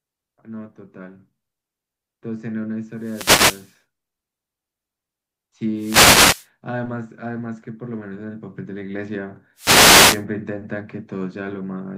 No, total. Entonces tiene una historia detrás Sí, además, además que por lo menos en el papel de la iglesia, pues ellos siempre intentan que todo sea lo más